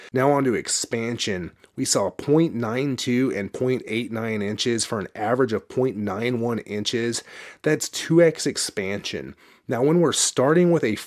Now, on to expansion. We saw 0.92 and 0.89 inches for an average of 0.91 inches. That's 2x expansion. Now, when we're starting with a